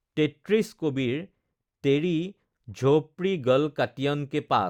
৩৩ কবীৰ তেৰী ঝোপ্ ৰী গল কাটিয়ন কে পাচ্